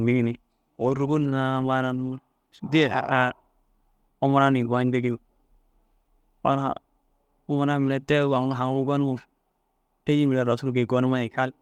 ciindigini. Ogon rûgur na amma ara unnu umra na goyindigi. Ogon umra mire te agu haŋum gonuŋoo êji mire rosul gii gonime gii kal.